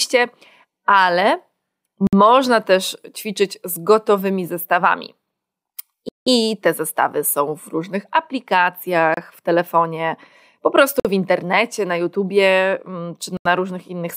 ale można też ćwiczyć z gotowymi zestawami. I te zestawy są w różnych aplikacjach, w telefonie, po prostu w internecie, na YouTubie mm, czy na różnych innych